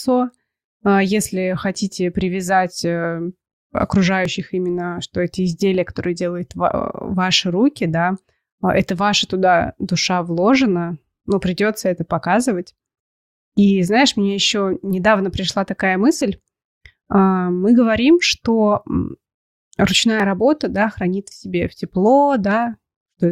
лицо. А если хотите привязать э, окружающих именно, что эти изделия, которые делают ва- ваши руки, да, а, это ваша туда душа вложена, но ну, придется это показывать. И знаешь, мне еще недавно пришла такая мысль. А, мы говорим, что ручная работа, да, хранит в себе в тепло, да, что